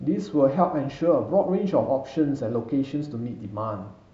this will help ensure a broad range of options and locations to meet demand